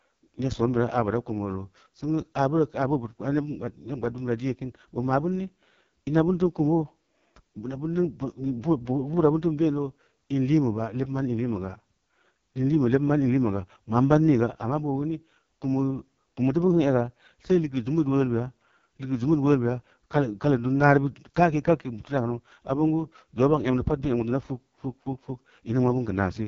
Neb soon bira aa bur akum neureu roo singu, aa boo aa neb gbaad bin bira dil yee kin bu ma’ bin ni-? Ina bin teu kum yoo, ina bin teu buro bun teu be n yoo in liin beu bo leb n ban in liin beu ga, in liin beu lebn ban in liin beu ga, ma n ban nii ga amma boo geu ni kum bu teu kune ga, see ligu zum bid wetel beya, ligeu zum bid uleul beya, kalu kalu dun naareu bid ka’ke ka’ke teu taa geu nau, obin geu zongno bera emmi pad bin em geu duma fug-fug-fug-fug ammingn ma bin geu naa ses,